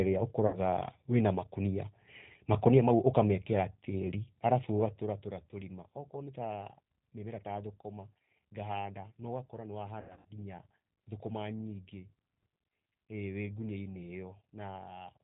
ĩrĩa ũkoraga wina makũnia, makũnia mau ũkamekĩra tĩrĩ, arabu ũkaatũratũra tũrima, akorwo nĩta mũmera ta thũkũma ngahanda, na ũgakora nĩ wahanda nginya thũkũma nyingĩ, wĩ ngũnia-nĩ ĩyo, na